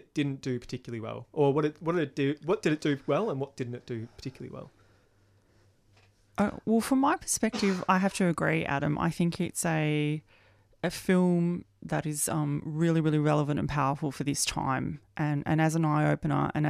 it didn't do particularly well or what it what did it do what did it do well and what didn't it do particularly well uh, well from my perspective i have to agree adam i think it's a a film that is um, really really relevant and powerful for this time and and as an eye opener and